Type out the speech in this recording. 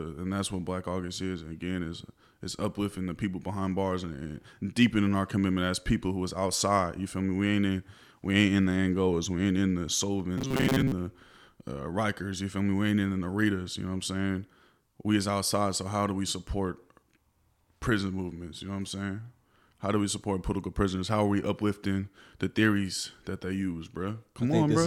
and that's what Black August is. And again, is is uplifting the people behind bars and, and deepening our commitment as people who is outside. You feel me? We ain't in we ain't in the Angolas, we ain't in the Solvins, we ain't in the uh, Rikers. You feel me? We ain't in the Ritas. You know what I'm saying? We is outside. So how do we support prison movements? You know what I'm saying? How do we support political prisoners? How are we uplifting the theories that they use, bro? Come I think on, this is